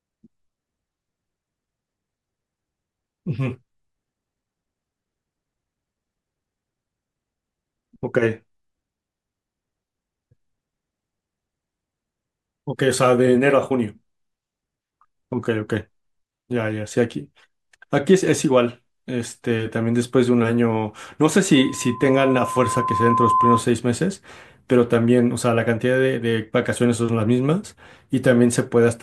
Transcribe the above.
Ujú. Ok, ok. O sea, de enero a junio. Ok, ok. Ya, ya, sí, aquí. Aquí es, es igual. Este, también después de un año, no sé si, si tengan la fuerza que sea dentro de los primeros seis meses, pero también, o sea, la cantidad de, de vacaciones son las mismas y también se puede hasta